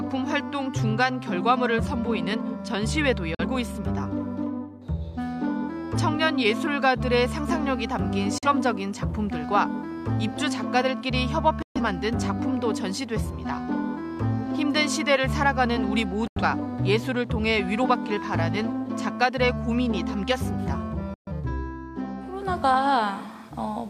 작품 활동 중간 결과물을 선보이는 전시회도 열고 있습니다. 청년 예술가들의 상상력이 담긴 실험적인 작품들과 입주 작가들끼리 협업해서 만든 작품도 전시됐습니다. 힘든 시대를 살아가는 우리 모두가 예술을 통해 위로받길 바라는 작가들의 고민이 담겼습니다. 코로나가 어,